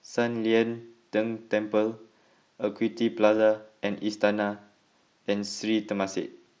San Lian Deng Temple Equity Plaza and Istana and Sri Temasek